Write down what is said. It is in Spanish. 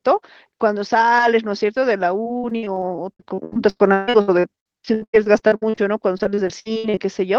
cuando sales, ¿no es cierto?, de la uni o, o te co- juntas con amigos o del, si no quieres gastar mucho, ¿no?, cuando sales del cine, qué sé yo